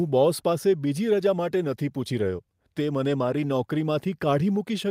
Boss પાસે બીજી રજા માટે નથી પૂછી રહ્યો. તે મને મારી નોકરીમાંથી કાઢી મૂકી